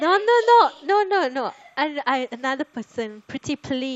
not not not not not not I I another person pretty please